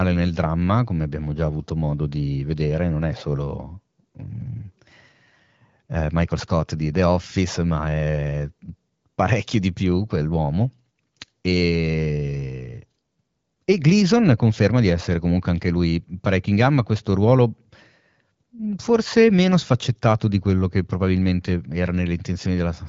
nel dramma, come abbiamo già avuto modo di vedere, non è solo... Um, eh, Michael Scott di The Office, ma è parecchio di più quell'uomo. E, e Gleason conferma di essere comunque anche lui parecchio in gamma, questo ruolo forse meno sfaccettato di quello che probabilmente era nelle intenzioni della,